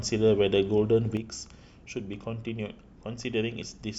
consider whether Golden Weeks should be continued considering its